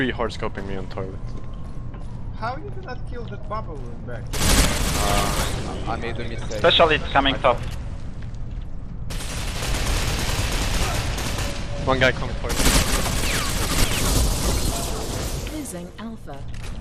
hard scoping me on toilet. How you did not kill that bubble in back? Uh, I made a mistake. Especially it's coming top. One guy coming for Losing Alpha.